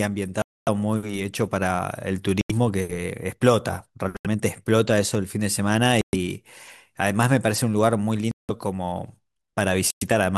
ambientado, muy hecho para el turismo que explota, realmente explota eso el fin de semana y además me parece un lugar muy lindo como para visitar, además